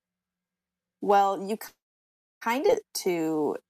Well, you kind to